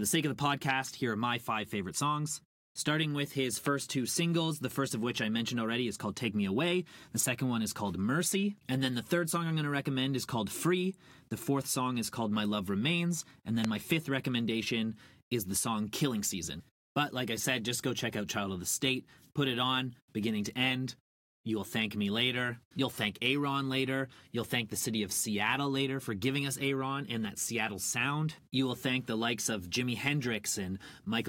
the sake of the podcast, here are my five favorite songs. Starting with his first two singles, the first of which I mentioned already is called Take Me Away, the second one is called Mercy, and then the third song I'm going to recommend is called Free, the fourth song is called My Love Remains, and then my fifth recommendation is the song Killing Season. But like I said, just go check out Child of the State, put it on, beginning to end. You'll thank me later. You'll thank Ayron later. You'll thank the city of Seattle later for giving us Ayron and that Seattle sound. You will thank the likes of Jimi Hendrix and Michael